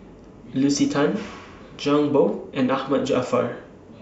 Lucy Tan Zhang Bohe and Ahmad Jaafar